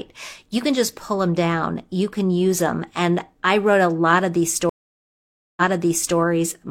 You can just pull them down, you can use them. And I wrote a lot of these stories